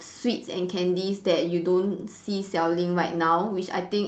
sweets and candies that you don't see selling right now which I think